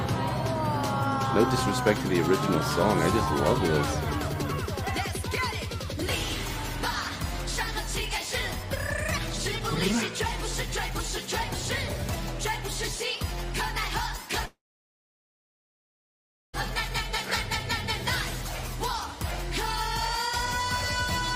No disrespect to the original song, I just love this.